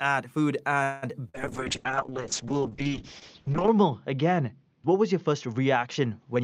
at food and beverage outlets will be normal again. What was your first reaction when